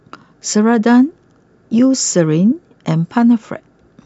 Ceradan Eucerin and Panaflex